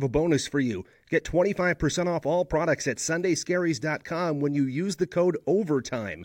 a bonus for you. Get 25% off all products at sundayscaries.com when you use the code OVERTIME.